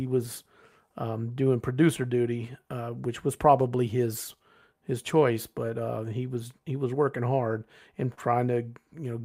he was um, doing producer duty, uh, which was probably his his choice, but uh, he was he was working hard and trying to you know